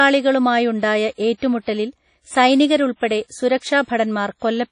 ഒളിപ്പോരാളികളുമായുണ്ടായ ഏറ്റുമുട്ടലിൽ സൈനികരുൾപ്പടെ സുരക്ഷാഭടൻന്മാർ കൊല്ലപ്പെട്ടു